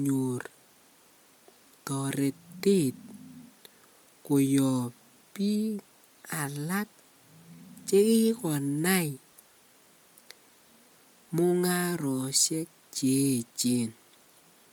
toretet koyob biik alak chekikonam mungaroshek che echen,